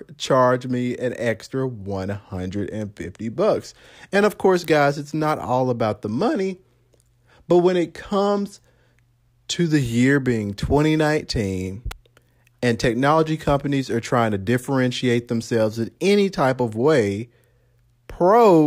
charge me an extra 150 bucks. And of course, guys, it's not all about the money, but when it comes to the year being 2019 and technology companies are trying to differentiate themselves in any type of way, pro